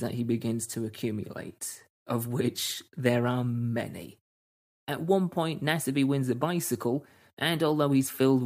that he begins to accumulate, of which there are many. At one point, Nasubi wins a bicycle, and although he's filled